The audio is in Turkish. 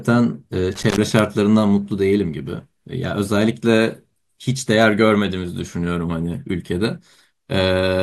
hakikaten e, çevre şartlarından mutlu değilim gibi. E, Ya özellikle hiç değer görmediğimizi düşünüyorum hani ülkede. E,